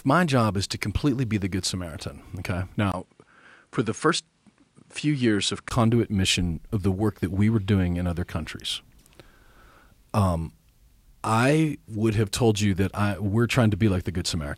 my job is to completely be the Good Samaritan, okay? Now, for the first few years of conduit mission of the work that we were doing in other countries, um, I would have told you that I, we're trying to be like the Good Samaritan